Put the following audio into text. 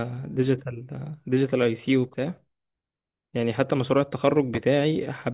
ديجيتال ديجيتال اي سي وبتاع يعني حتى مشروع التخرج بتاعي